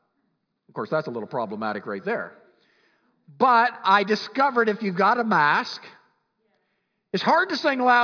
Of course, that's a little problematic right there. But I discovered if you've got a mask, it's hard to sing loud